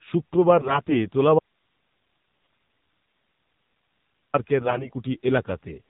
শুক্রবার রাতে তোলাবাজদের পার্কের রানিকূঠি এলাকাতে